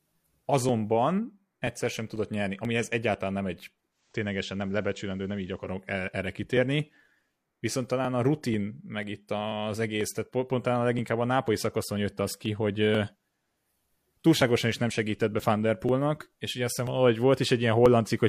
azonban egyszer sem tudott nyerni, ami ez egyáltalán nem egy ténylegesen nem lebecsülendő, nem így akarok e- erre kitérni, Viszont talán a rutin, meg itt az egész, tehát pont, talán a leginkább a nápolyi szakaszon jött az ki, hogy túlságosan is nem segített be Thunderpoolnak, és ugye azt hiszem hogy volt is egy ilyen hollandcik, hogy